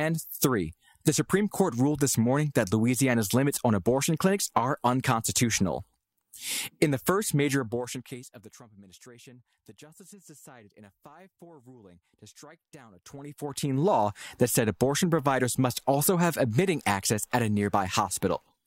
And three, the Supreme Court ruled this morning that Louisiana's limits on abortion clinics are unconstitutional. In the first major abortion case of the Trump administration, the justices decided in a 5 4 ruling to strike down a 2014 law that said abortion providers must also have admitting access at a nearby hospital.